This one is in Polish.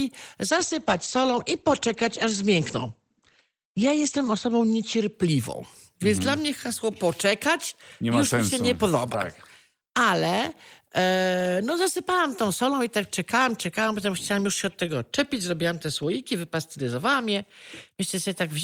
zasypać solą i poczekać, aż zmiękną. Ja jestem osobą niecierpliwą. Więc mhm. dla mnie hasło poczekać nie już sensu. mi się nie podoba. Tak. Ale e, no zasypałam tą solą i tak czekałam, czekałam, potem chciałam już się od tego odczepić, zrobiłam te słoiki, wypastylizowałam je. Myślę sobie, tak